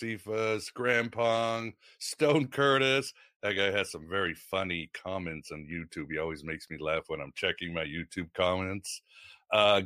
Busifa, Scrampong, Stone Curtis. That guy has some very funny comments on YouTube. He always makes me laugh when I'm checking my YouTube comments. Uh,